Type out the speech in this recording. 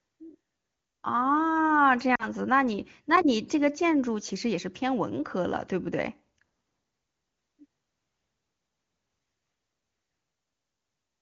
啊，这样子，那你那你这个建筑其实也是偏文科了，对不对？